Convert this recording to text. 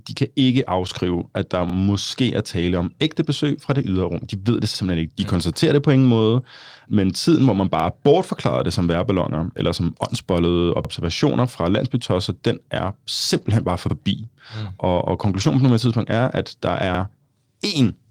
de kan ikke afskrive, at der måske er tale om ægte besøg fra det ydre rum. De ved det simpelthen ikke. De konstaterer det på ingen måde. Men tiden, hvor man bare bortforklarede det som værballoner, eller som åndsbollede observationer fra landsbytosser, den er simpelthen bare forbi. Mm. Og, og konklusionen på nuværende tidspunkt er, at der er en